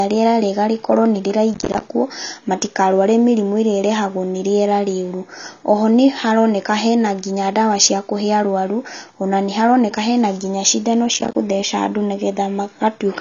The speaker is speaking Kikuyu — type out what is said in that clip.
rĩera rĩega rĩkorwo nĩ rĩraingĩra kuo, matikarũare mĩrimũ ĩrĩa ĩrehagwo nĩ rĩera rĩũru. Oho nĩ haroneka hena nginya ndawa cia kũhe arũaru, ona nĩ haroneka hena nginya cindano cia gũtheca andũ nagetha magatuĩka